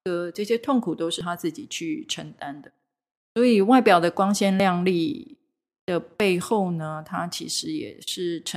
的这些痛苦都是他自己去承担的。所以外表的光鲜亮丽的背后呢，他其实也是承